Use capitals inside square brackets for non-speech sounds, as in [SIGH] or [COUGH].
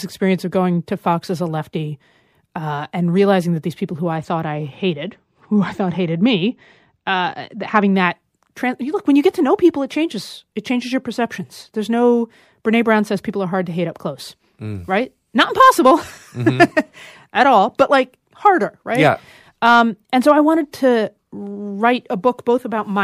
experience of going to Fox as a lefty uh, and realizing that these people who I thought I hated, who I thought hated me, uh, having that. Trans- look, when you get to know people, it changes. It changes your perceptions. There's no. Brene Brown says people are hard to hate up close, mm. right? Not impossible mm-hmm. [LAUGHS] at all, but like harder, right? Yeah. Um, and so I wanted to write a book both about my